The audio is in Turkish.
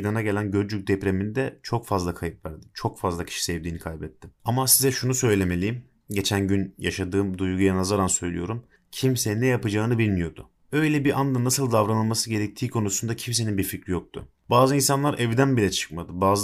meydana gelen Gölcük depreminde çok fazla kayıp verdi. Çok fazla kişi sevdiğini kaybetti. Ama size şunu söylemeliyim. Geçen gün yaşadığım duyguya nazaran söylüyorum. Kimse ne yapacağını bilmiyordu öyle bir anda nasıl davranılması gerektiği konusunda kimsenin bir fikri yoktu. Bazı insanlar evden bile çıkmadı, bazıları